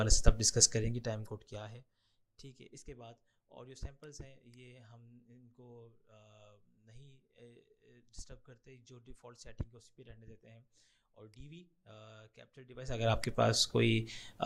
हवाले से तब डिस्कस करेंगे टाइम कोड क्या है ठीक है इसके बाद और जो सैम्पल्स हैं ये हम इनको नहीं डिस्टर्ब करते जो डिफ़ॉल्ट सेटिंग है उसी पर रहने देते हैं और डीवी कैप्चर डिवाइस अगर आपके पास कोई